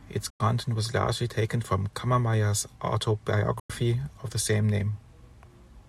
Its content was largely taken from Cammermeyer's autobiography of the same name.